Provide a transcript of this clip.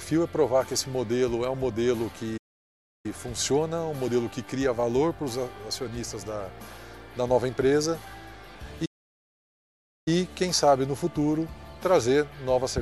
desafio é provar que esse modelo é um modelo que funciona, um modelo que cria valor para os acionistas da, da nova empresa e, quem sabe, no futuro, trazer novas